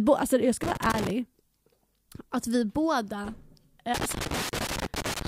bo, alltså jag ska vara ärlig, att vi båda eh, alltså,